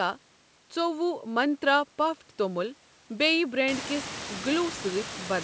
۲۴ منٛترٛا پَفڈ توٚمُل بییٚہِ بریٚنڑ کِس گٕلوٗ سۭتۍ